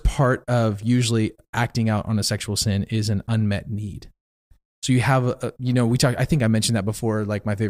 part of usually acting out on a sexual sin is an unmet need. So you have, a, you know, we talked, I think I mentioned that before. Like my favorite